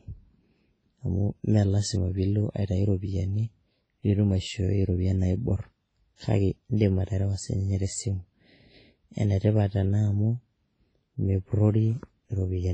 Amu me lasima pilo aitayu ropiyaiani, pitum aishoi ropiyaiani naibor. Kake idim aterewa sininye tesimu. Enetipat ena amu, mepurrori iropiyiani